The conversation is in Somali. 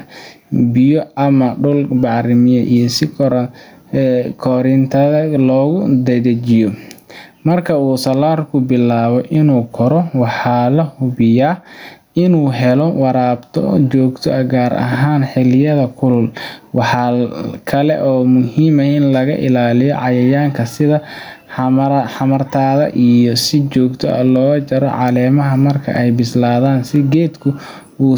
biyo ama dhulka bacrimiya si koritaanka loogu dadajiyo. Marka uu salaarku bilaabo inuu koro, waxaa la hubiyaa inuu helayo waraab joogto ah, gaar ahaan xilliyada kulul. Waxaa kale oo muhiim ah in laga ilaaliyo cayayaanka sida xamaaratada, iyo in si joogto ah loo jaro caleemaha marka ay bislaadaan si geedku u